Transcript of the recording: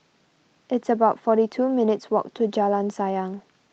it's about forty two minutes' walk to Jalan Sayang